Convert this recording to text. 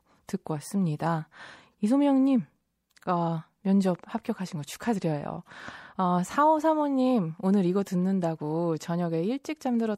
듣고 왔습니다. 이소명님, 어, 면접 합격하신 거 축하드려요. 어, 4535님, 오늘 이거 듣는다고 저녁에 일찍 잠들었다가